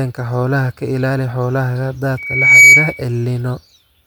Xoolaha Ka ilaali xoolahaaga daadadka la xiriira El Niño.